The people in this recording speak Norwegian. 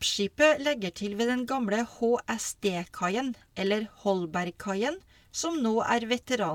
Dampskipet legger til ved den gamle HSD-kaien - eller Holbergkaien - som nå er